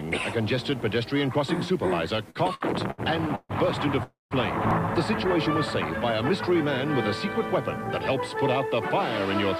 a congested pedestrian crossing supervisor coughed and burst into flame. The situation was saved by a mystery man with a secret weapon that helps put out the fire in your